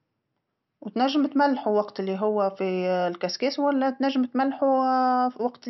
وتنجم تملحو وقت اللي هو فالكسكاس ولا تنجم تملحو وقت